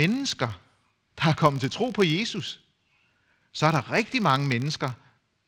mennesker, der er kommet til tro på Jesus, så er der rigtig mange mennesker,